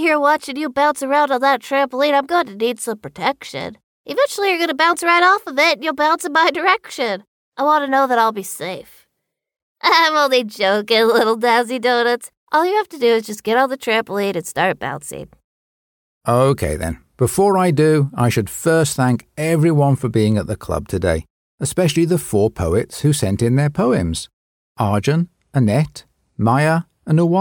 here watching you bounce around on that trampoline, I'm going to need some protection. Eventually, you're going to bounce right off of it and you'll bounce in my direction. I want to know that I'll be safe. I'm only joking, little Dizzy Donuts. All you have to do is just get on the trampoline and start bouncing. Okay, then. Before I do, I should first thank everyone for being at the club today, especially the four poets who sent in their poems Arjun, Annette, Maya, and